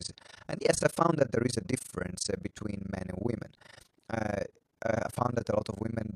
and yes, I found that there is a difference uh, between men and women. Uh, uh, I found that a lot of women